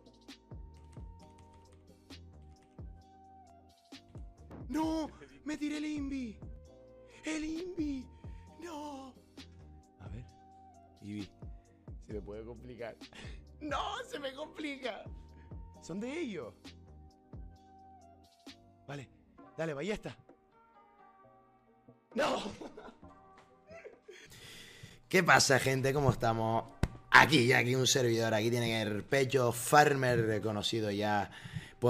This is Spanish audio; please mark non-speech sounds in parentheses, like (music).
¡No! ¡Me tiré el Invi! ¡El Invi! ¡No! se me puede complicar. (laughs) ¡No! ¡Se me complica! Son de ellos. Vale, dale, ballesta. ¡No! (laughs) ¿Qué pasa, gente? ¿Cómo estamos? Aquí, ya aquí un servidor. Aquí tiene el pecho farmer reconocido ya